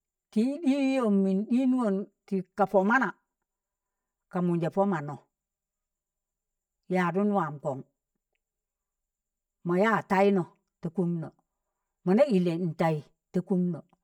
tị ị ɗịịyọm mịn ɗiṇgọn ti ka pọ mana ka mụnjẹ pọ mannọ, yaddun waam kon maya taịnọ ta kụmnọ mọ na ịlẹ n tayị ta kụmnọ